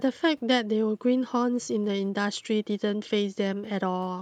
the fact that they were greenhorns in the industry didn't faze them at all